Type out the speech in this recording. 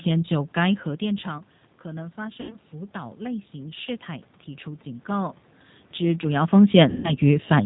天就该核电厂可能发生福岛类型事态提出警告，指主要风险于反